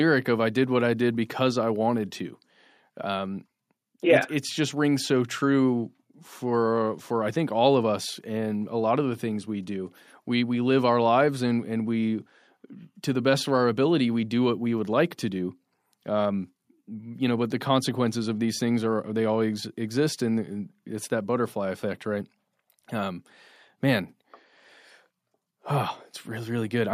lyric of I did what I did because I wanted to. Um yeah. It, it's just rings so true for for I think all of us and a lot of the things we do. We we live our lives and and we to the best of our ability we do what we would like to do um, you know, but the consequences of these things are they always exist, and it's that butterfly effect, right? Um, man, oh, it's really really good.